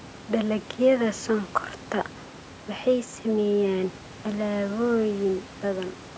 Dalagyada sonkorta waxay sameeyaan alaabooyin badan